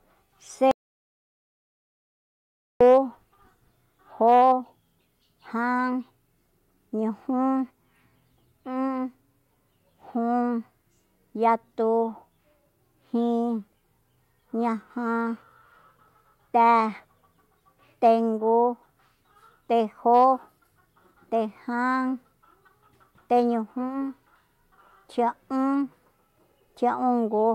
jo jan ñijú ún jun yatu jin ñaja te tengu tejó tejan teñujú tjia'ún tjia'ungu